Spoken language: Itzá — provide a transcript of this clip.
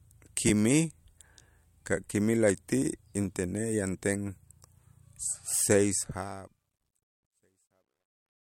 kimij ka' kimij la'ayti' intenej yanten seis jaab', seis jaab' yanten